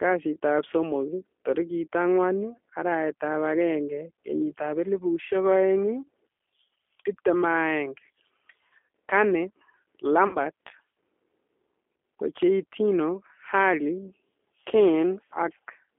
Kasitap somok 04.01.2021: Kane, Lampard, Pochettino, Alli, Kean,